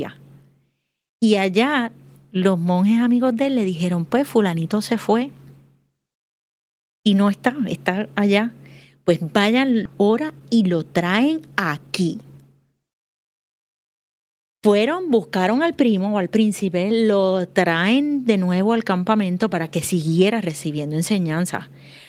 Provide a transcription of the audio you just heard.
Y allá los monjes amigos de él le dijeron, pues fulanito se fue y no está, está allá. Pues vayan, ahora y lo traen aquí. Fueron, buscaron al primo o al príncipe, lo traen de nuevo al campamento para que siguiera recibiendo enseñanza.